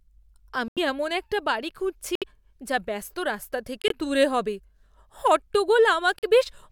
"আমি এমন একটা বাড়ি খুঁজছি যা ব্যস্ত রাস্তা থেকে দূরে হবে, হট্টগোল আমাকে বেশ